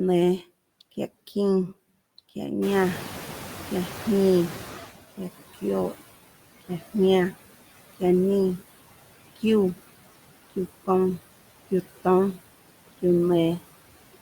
nen, çiáhå çínã, çiáhå ñánã, çiáhå jñínã, çiáhå çioè, çiáhå jñánã, çiáhå nínã, çiúã, çiúã kounã, çiúã toúnâ, çiúã nenå, çiúã